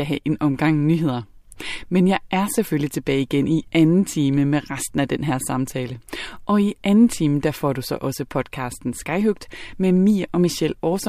have en omgang nyheder. Men jeg er selvfølgelig tilbage igen i anden time med resten af den her samtale. Og i anden time, der får du så også podcasten Skyhugt med Mia og Michelle Årsom,